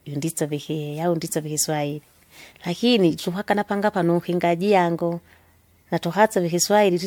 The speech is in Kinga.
jundisova ikihehe au ndisova ikiwasahiki. Lakini chuhakana napanga hapa nukinga jango, natukasove ikiswahili